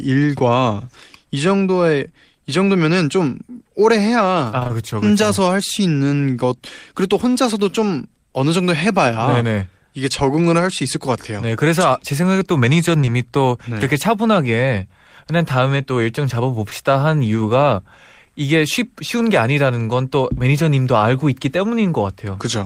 일과 이 정도의 이 정도면은 좀 오래 해야 아, 그쵸, 그쵸. 혼자서 할 수 있는 것 그리고 또 혼자서도 좀 어느 정도 해봐야 네네. 이게 적응을 할 수 있을 것 같아요. 네, 그래서 아, 제 생각에 또 매니저님이 또 네. 이렇게 차분하게 그냥 다음에 또 일정 잡아봅시다 한 이유가 이게 쉽, 쉬운 게 아니라는 건 또 매니저님도 알고 있기 때문인 것 같아요. 그죠.